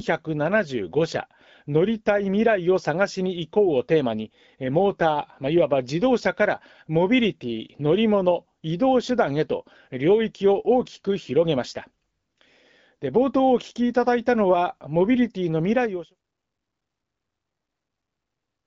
475社、乗りたい未来を探しに行こうをテーマに、モーター、まあ、いわば自動車からモビリティ、乗り物、移動手段へと領域を大きく広げました。で冒頭お聞きいただいたのはモビリティの未来を紹介する東京フューチャーツアーの